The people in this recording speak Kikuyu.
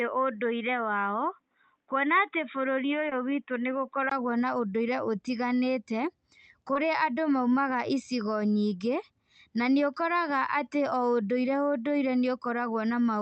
ũndũire wao, kuona atĩ bũrũri ũyũ witũ nĩgũkoragwo na ũndũire ũtiganĩte, kũrĩa andũ maumaga icigo nyingĩ, na nĩ ũkoraga atĩ o ũndũire ũndũire nĩ ũkoragwo na